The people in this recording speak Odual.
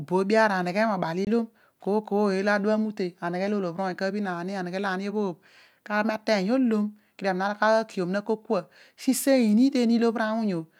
obo oobi aar aneghe mobal ilom kooy kooy olo adua amute aneghe mo lo olobhir oony ka bhin ani, ani- bhobh kabal ilom ke dio ami nakiom nakul kua sisenyi ni teena ilobhir awuny, obho